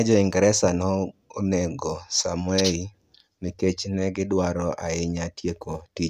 Jo-Ingresa nonego Samoei nikech ne gidwaro ahinya tieko